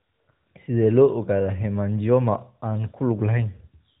Sidee loo ogaadaa hemangioma aan ku lug lahayn?